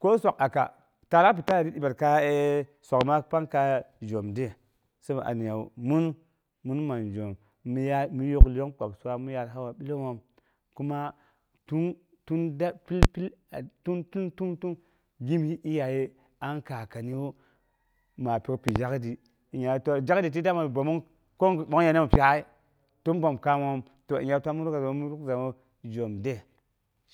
ko swak aka ta alau bi taba dibar kaiya eee swakma pang kaya jom day. Sabo aniyawu min min ma jom, mi yaar mi yok lyong kpab mi yahawa bilomoom kuma tun, tun da tun- tun- tun- tun gimis iyaye an kakniwu ma pyok pi zhakdi watan zhadi ti dama bəomong ko gwa bongnongei ni mi piha ti bəomkaamon nya tang kauyukagoomu, zwa zangngu jom day